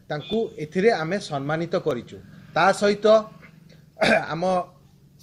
ତାଙ୍କୁ ଏଥିରେ ଆମେ ସମ୍ମାନିତ କରିଛୁ ତା ସହିତ ଆମ